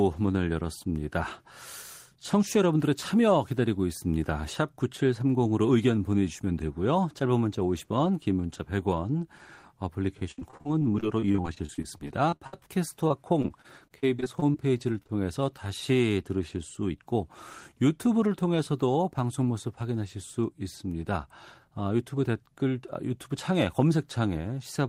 문을 열었습니다. 청취자 여러분들의 참여 기다리고 있습니다. 샵 9730으로 의견 보내주시면 되고요. 짧은 문자 50원, 긴 문자 100원, 어플리케이션 콩은 무료로 이용하실 수 있습니다. 팟캐스트와 콩, KBS 홈페이지를 통해서 다시 들으실 수 있고 유튜브를 통해서도 방송 모습 확인하실 수 있습니다. 아, 유튜브 댓글, 아, 유튜브 창에 검색창에